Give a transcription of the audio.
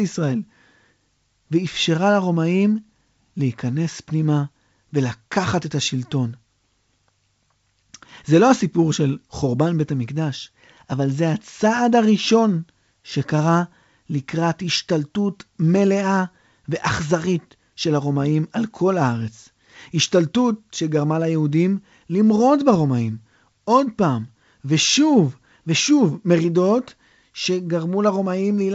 ישראל, ואפשרה לרומאים להיכנס פנימה ולקחת את השלטון. זה לא הסיפור של חורבן בית המקדש, אבל זה הצעד הראשון שקרה לקראת השתלטות מלאה ואכזרית של הרומאים על כל הארץ. השתלטות שגרמה ליהודים למרוד ברומאים, עוד פעם, ושוב, ושוב, מרידות שגרמו לרומאים